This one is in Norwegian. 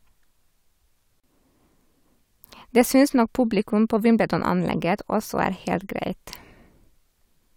Det syns nok publikum på Wimbledon-anlegget også er helt greit.